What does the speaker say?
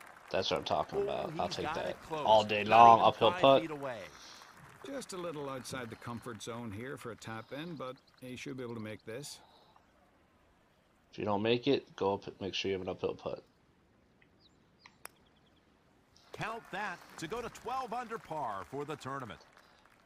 That's what I'm talking about. I'll take that all day long uphill putt. Just a little outside the comfort zone here for a tap in, but he should be able to make this. If you don't make it, go up and make sure you have an uphill putt. Count that to go to 12 under par for the tournament.